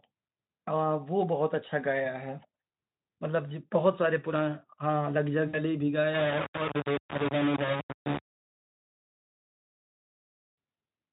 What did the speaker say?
अ, वो बहुत अच्छा गाया है मतलब जी बहुत सारे पुराने हाँ लग जा गले भी गाया है और भी बहुत सारे गाने गाए हैं उसने